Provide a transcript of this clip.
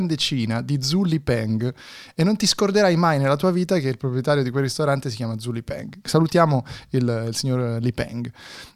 Cina di Zully Peng e non ti scorderai mai nella tua vita che il proprietario di quel ristorante si chiama Zully Peng. Salutiamo il, il signor Li Peng.